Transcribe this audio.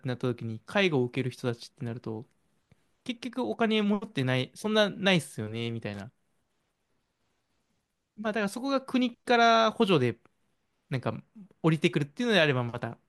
てなった時に、介護を受ける人たちってなると、結局お金持ってない、そんなないっすよね、みたいな。まあだからそこが国から補助で、なんか降りてくるっていうのであればまた